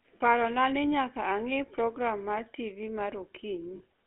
Parona ni nyaka ang'i program mar TV mar okinyi